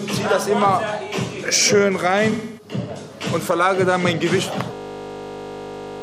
ziehe das immer schön rein und verlage dann mein Gewicht